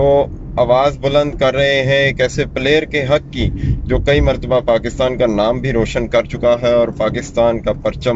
آواز بلند کر رہے ہیں ایک ایسے پلیئر کے حق کی جو کئی مرتبہ پاکستان کا نام بھی روشن کر چکا ہے اور پاکستان کا پرچم